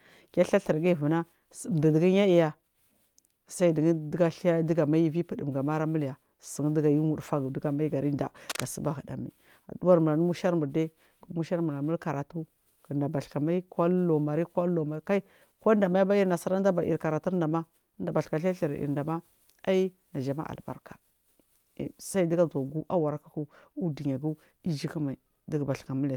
ke guri thir giya uvuna dudigu yi a iya sai digu diga ather dugama alar vi buduni galuba mule tsegayi umai wudutagu digamma daleba da gasuba huda gatubar namur musuarmur dai mushar mur amul karatu kind baska mail u lau mari kai dinda mai alar iri nasara kinda tba mul karatunda ma din baska gur thir da ya ai najama albarka salldigabaskagu a wara khmai u dunya gu iju khmai digh baska mule